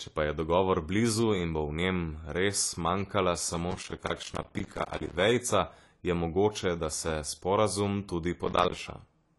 Če pa je dogovor blizu in bo v njem res manjkala samo še kakšna pika ali vejica, je mogoče, da se sporazum tudi podaljša.